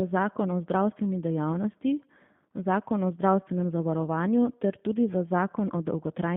za zakon o zdravstveni dejavnosti, zakon o zdravstvenem zavarovanju ter tudi za zakon o dolgotrajni